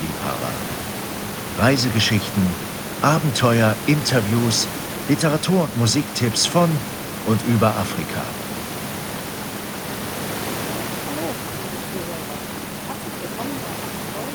Afrika-Liebhaber. Reisegeschichten, Abenteuer, Interviews, Literatur- und Musiktipps von und über Afrika. Hallo, liebe Zuhörer. Herzlich willkommen bei einer neuen